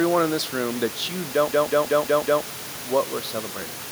everyone in this room that you don't what we're celebrating.